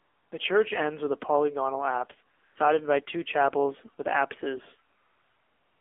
The church ends with a polygonal apse, sided by two chapels with apses.